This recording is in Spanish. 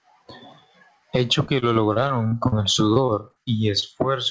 Hecho que lo lograron con el sudor y esfuerzo